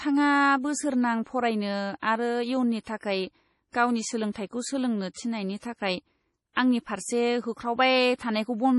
नोंथाङा बोसोरनां फरायनो आरो इयुननि थाखाय गावनि सोलोंथायखौ सोलोंनो थिननायनि थाखाय आंनि फारसे होख्रावबाय थानायखौ बन्द'